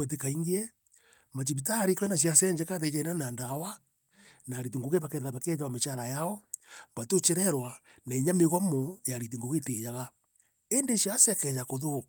itikaingie, macibitari kwina ciaca iingeja jethaira jeena ndaawa, na ariti ngugi bakeethira bakieejagwa michara yaao, batiuchererwa na inya migomo ya ariti ngugi itiijaga. Iindi ciaca ikeeja kuthuka.